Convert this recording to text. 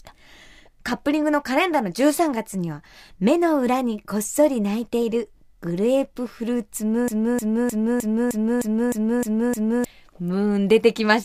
たカップリングのカレンダーの13月には目の裏にこっそり泣いているグレープフルーツムムーン出てきまし